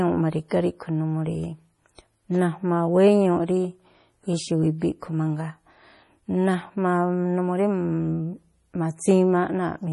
ma̱ri̱gá ríꞌkhui̱ numuu najmaa wéñuuꞌ rí ixi̱ wibi a̱ꞌkhui̱ mangaa, najmaa numuu rí ma̱tsimaaꞌ náa̱ꞌ